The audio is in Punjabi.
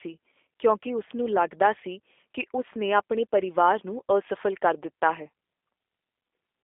ਸੀ ਕਿਉਂਕਿ ਉਸਨੂੰ ਲੱਗਦਾ ਸੀ ਕਿ ਉਸ ਨੇ ਆਪਣੇ ਪਰਿਵਾਰ ਨੂੰ ਅਸਫ਼ਲ ਕਰ ਦਿੱਤਾ ਹੈ।